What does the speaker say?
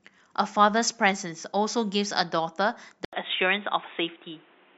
a father's presence also gives a daughter the assurance of safety